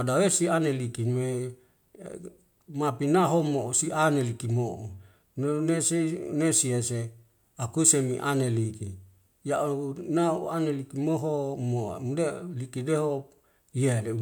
dawese ane liki me mapina homo si ane liki mo'o meu nesi nesiase, akuse miane liki yau una uane liki moho mmo amde liki deho iyele